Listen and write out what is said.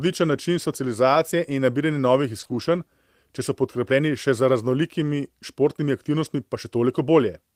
odličen način socializacije in nabiranje novih izkušenj, če so podkrepljeni še z raznolikimi športnimi aktivnostmi, pa še toliko bolje.